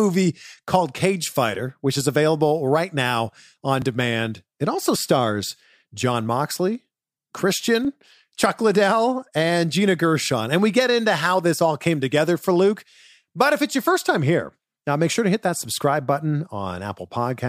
movie called Cage Fighter, which is available right now on demand. It also stars Jon Moxley, Christian, Chuck Liddell, and Gina Gershon. And we get into how this all came together for Luke. But if it's your first time here, now make sure to hit that subscribe button on Apple Podcasts